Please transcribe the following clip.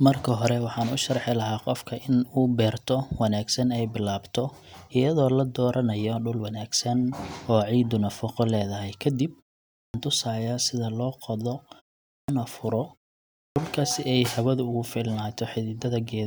Marka hore, waxaan u sharxi lahaa qofka in uu beerto wanaagsan ay bilaabato iyadoo la dooranayo dhul wanaagsan oo ciiddu nafaqo leedahay. Kadib tusayaa sida loo qodo loona furo dhulka si ay hawadu ugu filnaato xididdada geedaha.